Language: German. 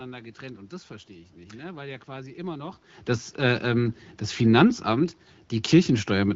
getrennt. Und das verstehe ich nicht, ne? weil ja quasi immer noch das, äh, ähm, das Finanzamt die Kirchensteuer mit